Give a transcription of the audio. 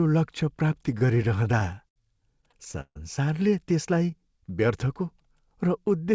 लक्ष्य प्राप्ति गरिरहँदा संसारले त्यसलाई व्यर्थको र